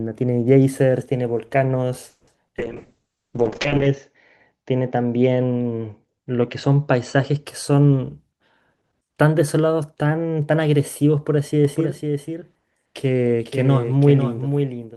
Tiene geysers, tiene volcanos, em, volcanes, tiene también lo que son paisajes que son tan desolados, tan, tan agresivos, por así decir, que, que no, es muy lindo. Después